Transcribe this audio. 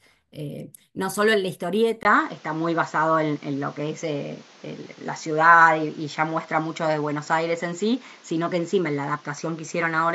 eh, no solo en la historieta, está muy basado en, en lo que es eh, el- la ciudad y, y ya muestra mucho de Buenos Aires en sí, sino que encima en la adaptación que hicieron ahora